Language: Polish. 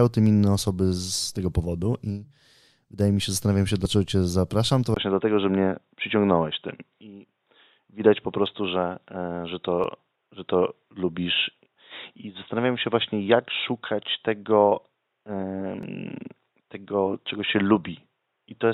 tym inne osoby z tego powodu. I wydaje mi się, zastanawiam się, dlaczego cię zapraszam, to właśnie dlatego, że mnie przyciągnąłeś tym. I widać po prostu, że, e, że, to, że to lubisz. I zastanawiam się właśnie, jak szukać tego, tego, czego się lubi. I to jest